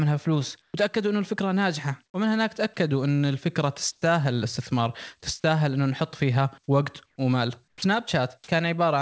منها فلوس وتأكدوا أن الفكرة ناجحة ومن هناك تأكدوا أن الفكرة تستاهل الاستثمار تستاهل أن نحط فيها وقت ومال سناب شات كان عباره